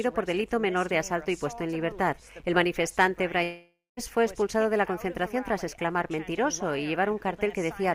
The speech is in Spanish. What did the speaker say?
por delito menor de asalto y puesto en libertad. El manifestante Brian fue pues expulsado de la concentración tras exclamar mentiroso y llevar un cartel que decía